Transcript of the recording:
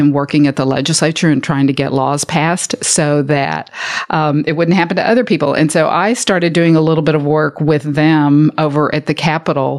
in working at the legislature and trying to get laws passed so that um, it wouldn't happen to other people. And so I started doing a little bit of work with them over at the Capitol.